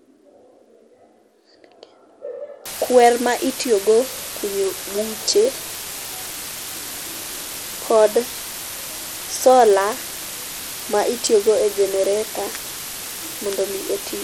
kwer ma itiyo go kunyo buche kod solar ma itiyo go e generator mondo otii.